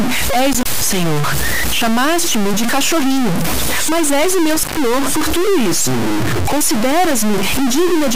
és Senhor. Chamaste-me de cachorrinho, mas és o meu Senhor por tudo isso. Consideras-me indigna de